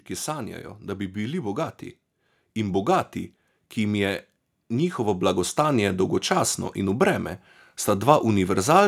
ki sanjajo, da bi bili bogati, in bogati, ki jim je njihovo blagostanje dolgočasno in v breme, sta dva univerzalna